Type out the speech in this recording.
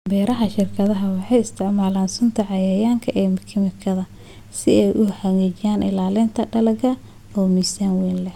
Beeraha shirkadaha waxay isticmaalaan sunta cayayaanka kiimikaad si ay u xaqiijiyaan ilaalinta dalagga oo miisaan weyn leh.